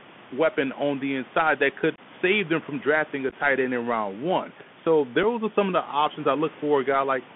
weapon on the inside that could save them from drafting a tight end in round one. So those are some of the options I look for a guy like